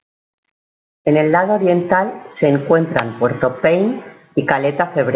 En el lado oriental, se encuentran puerto Payne y caleta